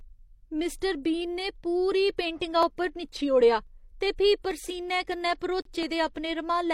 mister Bean ने पूरी पेंटिंगा उप्पर निच्छी ओड़ेआ ते फ्ही परसीने कन्नै भरोचे दे अपने रूमालै